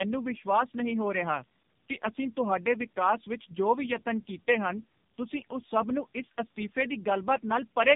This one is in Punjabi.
ਮੈਨੂੰ ਵਿਸ਼ਵਾਸ ਨਹੀਂ ਹੋ ਰਿਹਾ ਕਿ ਅਸੀਂ ਤੁਹਾਡੇ ਵਿਕਾਸ ਵਿੱਚ ਜੋ ਵੀ ਯਤਨ ਕੀਤੇ ਹਨ, ਤੁਸੀਂ ਉਸ ਸਭ ਨੂੰ ਇਸ ਅਸਤੀਫੇ ਦੀ ਗੱਲਬਾਤ ਨਾਲ ਪਰੇ